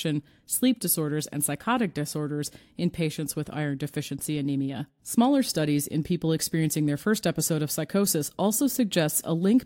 sleep disorders, and psychotic disorders in patients with iron deficiency anemia. Smaller studies in people experiencing their first episode of psychosis also suggests a link